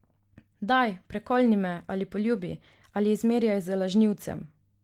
Daj, prekolni me ali poljubi ali zmerjaj z lažnivcem.